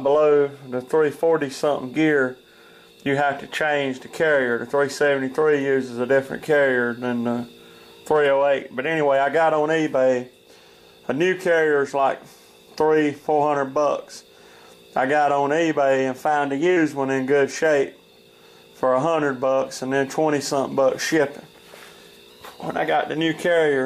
below the 340 something gear, you have to change the carrier. The 373 uses a different carrier than the 308. But anyway, I got on eBay. A new carrier's like three, four hundred bucks. I got on eBay and found a used one in good shape for a hundred bucks, and then twenty something bucks shipping. When I got the new carrier